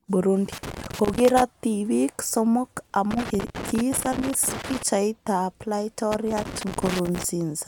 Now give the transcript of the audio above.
Burundi: Kogirat tibiik somok amu kiisamis pichait ab laitoryat Nkurunzinza